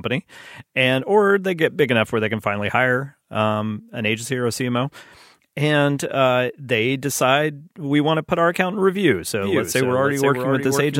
company, and or they get big enough where they can finally hire um, an agency or a CMO, and uh, they decide we want to put our account in review. So let's say we're already working with this